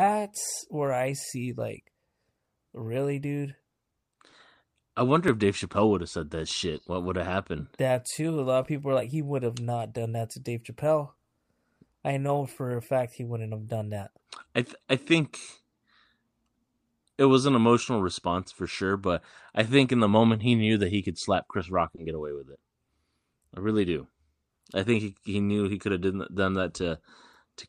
that's where I see, like, really, dude. I wonder if Dave Chappelle would have said that shit. What would have happened? That too. A lot of people are like, he would have not done that to Dave Chappelle. I know for a fact he wouldn't have done that. I th- I think it was an emotional response for sure, but I think in the moment he knew that he could slap Chris Rock and get away with it. I really do. I think he, he knew he could have done done that to to